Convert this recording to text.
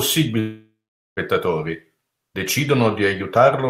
impossibile spettatori: decidono di aiutarlo